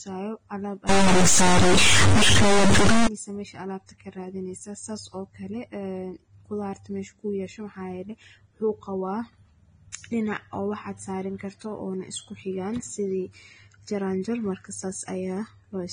kutusayo alab aya lasare marka wad ogan neysa mesha alabta karadineysa sas okale eeh qudarta mesha kuyasho mxa yele luqa wa dinaca o wax adsaran karto oo iskuxigan sidi jaranjar aya